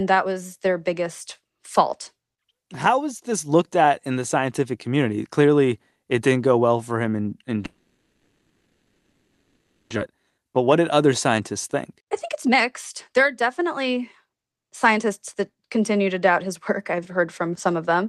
that was their biggest fault. How is this looked at in the scientific community? Clearly, it didn't go well for him in, in but but what did other scientists think? I think it's mixed. There are definitely scientists that continue to doubt his work. I've heard from some of them.